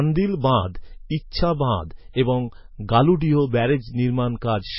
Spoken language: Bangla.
চান্দিল বাঁধ, ইছা বাঁধ এবং গালুডিহ ব্যারাজের নির্মাণ কাজ